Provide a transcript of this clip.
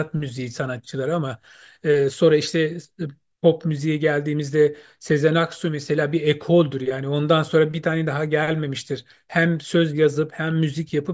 müziği sanatçıları ama ee, sonra işte e, pop müziğe geldiğimizde Sezen Aksu mesela bir ekoldur yani ondan sonra bir tane daha gelmemiştir. Hem söz yazıp hem müzik yapıp